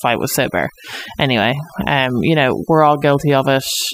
I was sober. Anyway, um, you know, we're all guilty of it.